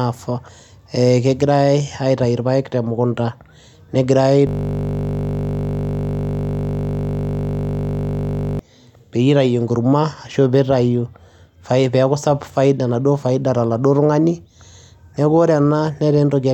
ee kegirai aitayu irpaek te mukunda negirai peyie itayu enkurma ashu piitayu fai peeku sapuk enaduo faida to laduo tung'ani. Neeku ore ena netaa entoki e